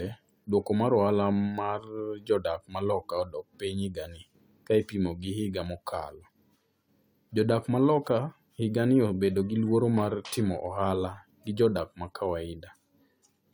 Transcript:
duoko mar ohala mar jodak maloka odok piny higani a kipimo gi higa mokalo. Jodak maloka higani obedo giluoro mar timo ohala gi jodak m,a kawaida.